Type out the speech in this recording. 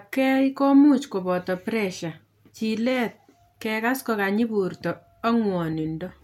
kei komuch koboto pressure, chilet, kegas kokanyi borto ak ngwonindo